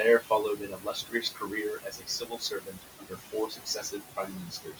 There followed an illustrious career as a civil servant under four successive Prime Ministers.